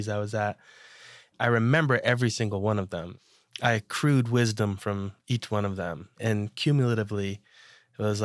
I was at. I remember every single one of them. I accrued wisdom from each one of them. And cumulatively, it was